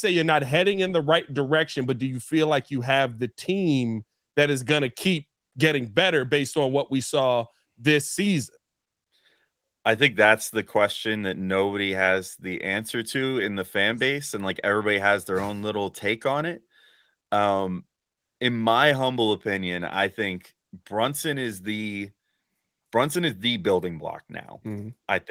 say you're not heading in the right direction, but do you feel like you have the team that is going to keep getting better based on what we saw this season? I think that's the question that nobody has the answer to in the fan base, and like everybody has their own little take on it. Um, in my humble opinion, I think Brunson is the Brunson is the building block now. Mm-hmm. I